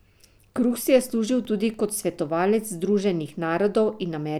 Kruh si je služil tudi kot svetovalec Združenih narodov in